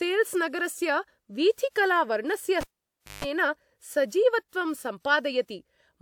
Brussels नगरस्य वीथिकला वर्णस्य सजीवत्वं सम्पादयति,